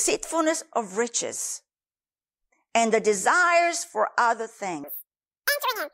Deceitfulness of riches and the desires for other things entering in